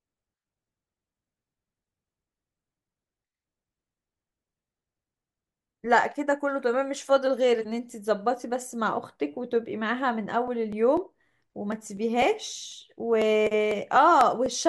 لا كده كله تمام مش فاضل غير ان انت تظبطي بس مع اختك وتبقي معاها من اول اليوم وما تسيبيهاش و اه والشعر